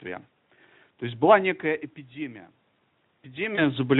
То есть была некая эпидемия. Эпидемия заболевания,